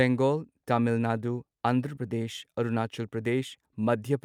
Bengal Tamil Nadu Andhra Pradesh Arunachal Pradesh Madhya